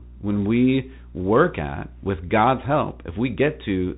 when we work at with God's help, if we get to